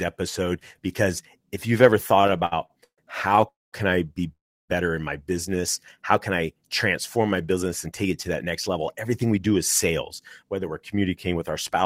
episode because if you've ever thought about how can I be better in my business? How can I transform my business and take it to that next level? Everything we do is sales, whether we're communicating with our spouse,